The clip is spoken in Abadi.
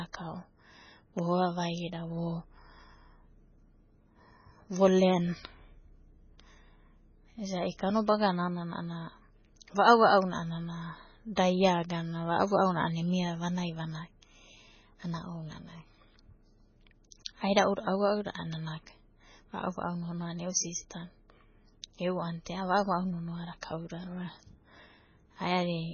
kau vo vavaeda, vo, vo len. Isai kanobagana nanai na anana, va'au va'au na iagana. Va'au va'auna emia vanai vanai. Ana ounana, aida'uda, aua'uda va'au va'au nonoana, e'u sistana, e'u anti ada va'au va'auda nonoanana. Ai adi